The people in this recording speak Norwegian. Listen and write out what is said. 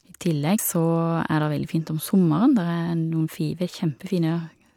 tillegg så er der veldig fint om sommeren, der er noen fi ve kjempefine